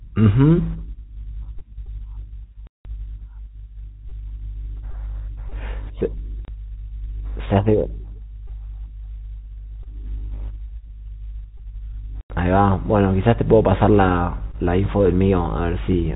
Ujú. Se, se hace... Ahí va. Bueno, quizás te puedo pasar la, la info del mío, a ver si